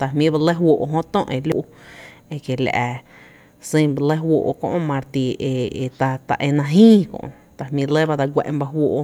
ta jmí ba lɇ fóó’ jötö ekiela’ sýn ba lɇ fóó’ ka kö’ e mare ti ta é náá’ jïï kö’, ta jmí’ lɇ, dsa guá’n ba fóó’